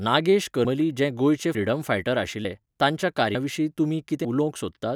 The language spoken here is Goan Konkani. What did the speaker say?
नागेश करमली जे गोंयचे फ्रीडम फायटर आशिल्ले, तांच्या कार्या विशीं तुमी कितें उलोवंक सोदतात?